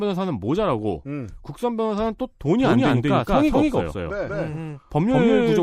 변호사는 모자라고 음. 국선 변호사는 또 돈이 안 되니까 성의가 없어요. 네. 음. 법률구조공단은